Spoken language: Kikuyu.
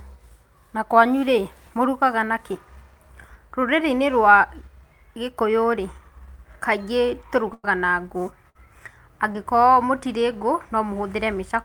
Nakwanyu rĩ mũrugaga nakĩĩ? rũrĩrĩinĩ rwa gĩkũyũ rĩ kaingĩ tũrugaga na ngũ, angĩkorwo mũtirĩ ngũ nomũhũthĩre mĩcakwe,